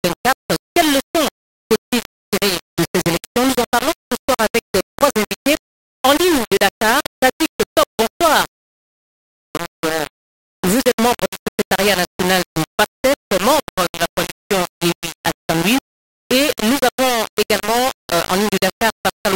Quelles leçons faut-il tirer de ces élections Nous en parlons ce soir avec euh, trois invités en ligne de Dakar. Sadiq Top, bonsoir. Bonsoir, madame. Vous êtes membre du secrétariat national de PASTEF, membre de la coalition IEWI Askanwi, Et nous avons également euh, en ligne de Dakar Pascal